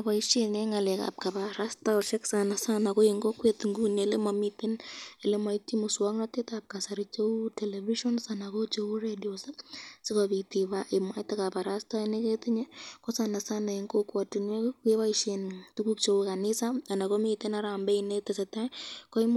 neboishen eng ngalekab kabarastaoshek ko eng kokwet elemaityin miswoknotetab kasari cheu television anan ko cheu radios sikobit imwaite kabarastaet neketinye ko eng kokwatinwek keboisyen tukuk cheu kanisa anan komiten Harambe netesetai komuch